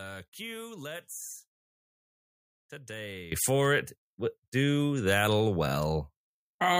the cue let's today for it do that'll well Oh,